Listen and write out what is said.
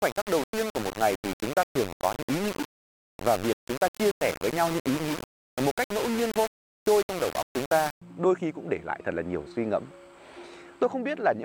khoảnh khắc đầu tiên của một ngày thì chúng ta thường có những ý nghĩ và việc chúng ta chia sẻ với nhau những ý nghĩ một cách ngẫu nhiên thôi, trôi trong đầu óc chúng ta, đôi khi cũng để lại thật là nhiều suy ngẫm. Tôi không biết là những